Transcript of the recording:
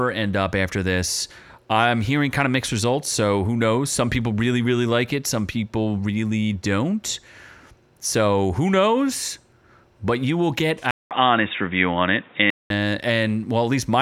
end up after this. I'm hearing kind of mixed results, so who knows? Some people really, really like it, some people really don't. So who knows? But you will get our honest review on it, and and well, at least my